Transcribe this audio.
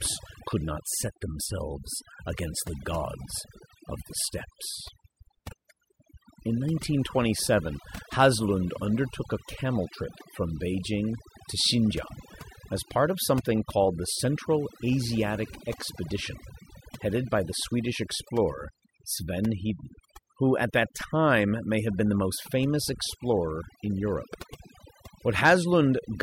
could not set themselves against the gods of the steppes. In 1927, Haslund undertook a camel trip from Beijing to Xinjiang as part of something called the Central Asiatic Expedition, headed by the Swedish explorer Sven Hedin, who at that time may have been the most famous explorer in Europe. What Haslund